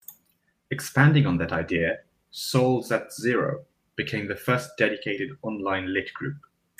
Expanding on that idea, Soulz at Zero became the first dedicated online lit group.